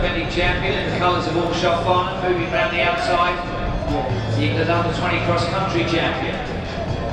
defending champion in the colours of all shop moving round the outside. England under-20 cross-country champion.